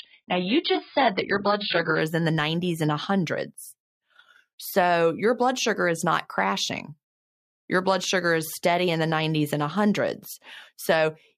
Now, you just said that your blood sugar is in the 90s and 100s. So, your blood sugar is not crashing. Your blood sugar is steady in the 90s and 100s. So,